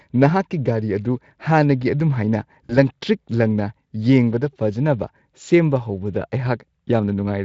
ꯅꯍꯥꯛꯀꯤ ꯒꯥꯔꯤ ꯑꯗꯨ ꯍꯥꯟꯅꯒꯤ ꯑꯗꯨꯝꯍꯥꯏꯅ ꯂꯪꯇ꯭ꯔꯤꯛ-ꯂꯪꯅ ꯌꯦꯡꯕꯗ ꯐꯖꯅꯕ ꯁꯦꯝꯕ ꯍꯧꯕꯗ ꯑꯩꯍꯥꯛ ꯌꯥꯝꯅ ꯅꯨꯡꯉꯥꯏꯔꯦ